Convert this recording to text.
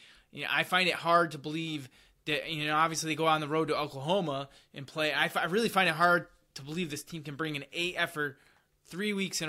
You know, I find it hard to believe that, you know, obviously they go on the road to Oklahoma and play. I, f- I really find it hard to believe this team can bring an A effort – three weeks in